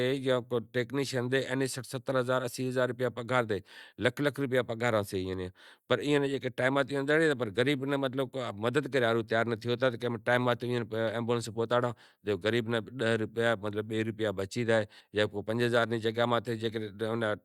ستر اسی ہزار پگھار آلیں لکھ لکھ روپیا ایناں پگھاراں سیں۔ ایناں ٹیم تے پگھار زڑے پنڑ غریبان نو کو خیال بھی